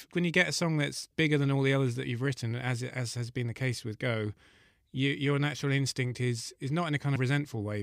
when you get a song that's bigger than all the others that you've written, as, it, as has been the case with Go, you, your natural instinct is is not in a kind of resentful way,